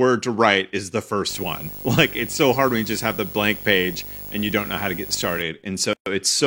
word to write is the first one like it's so hard when you just have the blank page and you don't know how to get started and so it's so